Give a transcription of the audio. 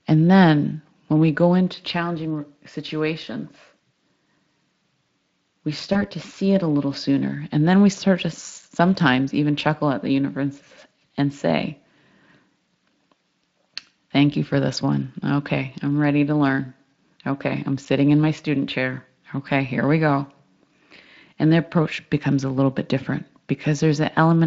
And then when we go into challenging situations, we start to see it a little sooner. And then we start to sometimes even chuckle at the universe and say, Thank you for this one. Okay, I'm ready to learn. Okay, I'm sitting in my student chair. Okay, here we go. And the approach becomes a little bit different because there's an element